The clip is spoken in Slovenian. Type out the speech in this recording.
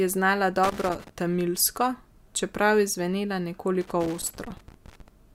je znala dobro tamilsko, čeprav je zvenela nekoliko ostro.